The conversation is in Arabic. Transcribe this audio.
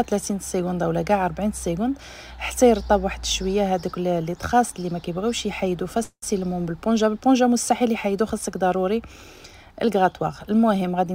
30 سيكوند ولا كاع 40 سيكوند حتى يرطب واحد شويه هذوك لي تخاس اللي ما كيبغيوش يحيدوا فاسيلمون بالبونجا بالبونجا مستحيل يحيدوا خاصك ضروري الكغاتواغ المهم غادي